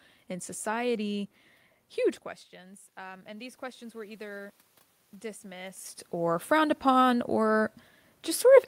in society. Huge questions. Um, and these questions were either dismissed or frowned upon or just sort of